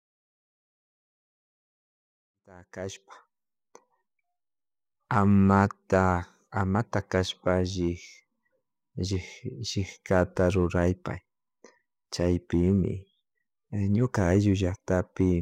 arita arita kashpa amata amata kashpa allik llikkata rurakpay chaypimi ñuka alli llaktapi